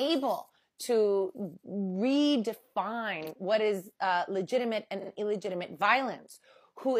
able to redefine what is uh, legitimate and illegitimate violence. Who